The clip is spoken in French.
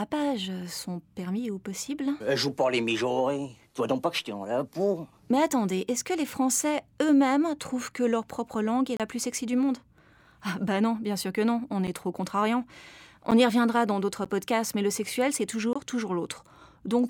dérapages sont permis ou possibles. Euh, je vous parle les mijaurés, toi donc pas que je tiens là pour. Mais attendez, est-ce que les Français eux-mêmes trouvent que leur propre langue est la plus sexy du monde ah, Bah non, bien sûr que non, on est trop contrariant. On y reviendra dans d'autres podcasts, mais le sexuel, c'est toujours, toujours l'autre. Donc